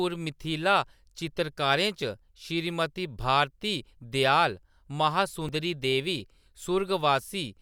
मिथिला चित्रकारें च श्रीमती भारती दयाल, महासुंदरी देवी, सुर्गबासी